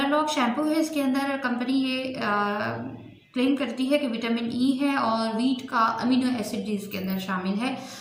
lock shampoo है इसके अंदर कंपनी ये एक्सप्लेन करती है कि विटामिन ई e है और वीट का अमीनो एसिड इसके अंदर शामिल है